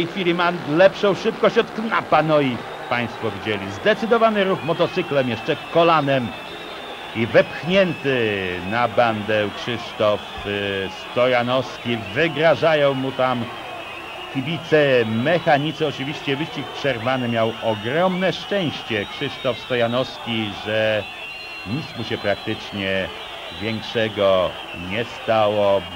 chwili ma lepszą szybkość od Knapa. No i Państwo widzieli zdecydowany ruch motocyklem, jeszcze kolanem i wepchnięty na bandę Krzysztof y, Stojanowski. Wygrażają mu tam kibice mechanicy. Oczywiście wyścig przerwany miał ogromne szczęście Krzysztof Stojanowski, że nic mu się praktycznie większego nie stało.